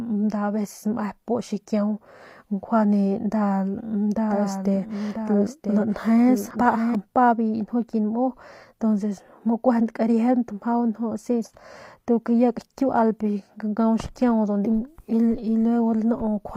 aveces bu nda mep bu xikiau nkjuande nda este lanjes mjau mpa nju ki nmu kuent kariejeunt mjau sisi tu ya kakiualp kankau xkiau unde y luego lanu